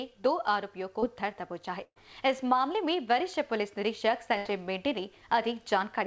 दो आरोपियों को धर दबोचा है इस मामले में वरिष्ठ पुलिस निरीक्षक संजय मेडे ने अधिक जानकारी